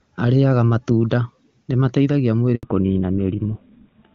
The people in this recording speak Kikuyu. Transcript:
Arĩaga matunda nĩ mateithagia mwĩrĩ kũniina mĩrimũ.